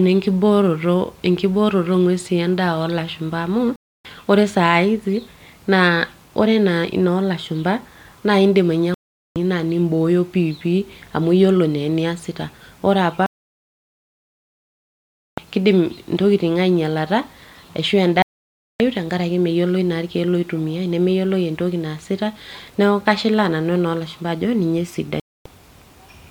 enenkiboroto, enkiboroto ong'uesi endaa olashumpa amu ore saizi naa ore enaa ina olashumpa naindim ainyiang'u naa nimbooyo piipi amu yiolo naa eniasita ore apa kidim intokiting ainyialata ashu endaa tenkarake meyioloi naa irkeek loitumiae nemeyioloi entoki naasita naaku kashilaa nanu enolashumpa ajo ninye esidai.